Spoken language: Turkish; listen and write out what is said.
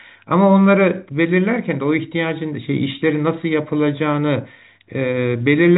Ama onları belirlerken de o ihtiyacın şey işleri nasıl yapılacağını e,